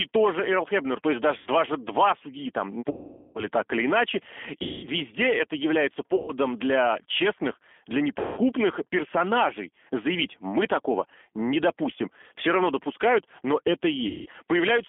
тоже Эрл Хебнер, то есть даже даже два судьи там так или иначе. И везде это является поводом для честных, для неподкупных персонажей заявить, мы такого не допустим. Все равно допускают, но это есть. Появляются